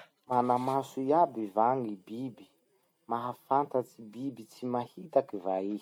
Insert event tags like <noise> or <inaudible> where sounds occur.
<noise> Mana maso aby va gny biby? Mahafantatsy biby tsy mahitaky va